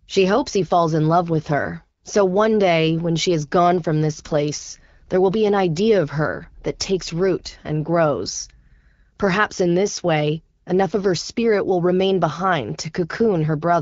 She hopes he falls in love with her, so one day, when she is gone from this place, there will be an idea of her that takes root and grows. Perhaps in this way, enough of her spirit will remain behind to cocoon her